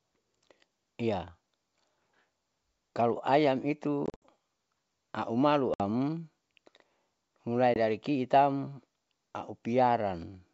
Iya kalo ayam itu au maluam mulai dari kiitam aupiaran,